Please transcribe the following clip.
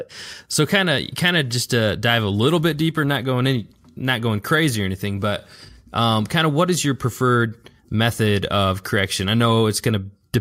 so kind of kind of just to uh, dive a little bit deeper, not going any not going crazy or anything, but um, kind of what is your preferred method of correction? I know it's going to